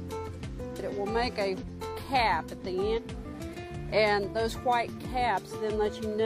But it will make a cap at the and those white caps then let you